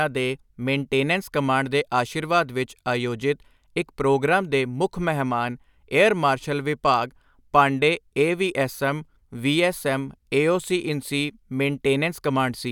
ਦੇ maintenance command ਦੇ ਅਸ਼ੀਰਵਾਦ ਵਿੱਚ ਆਯੋਜਿਤ ਇਸ ਪ੍ਰੋਗਰਾਮ ਦੇ ਮੁੱਖ ਮਹਿਮਾਨ air marshal Vibhas Pandey AVSM VSM, AOC in C maintenance command